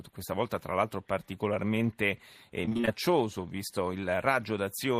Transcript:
questa volta tra l'altro particolarmente eh, minaccioso, visto il raggio d'azione